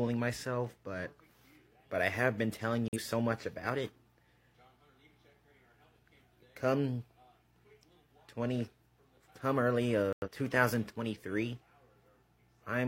myself, but but I have been telling you so much about it. Come 20 come early uh 2023 I'm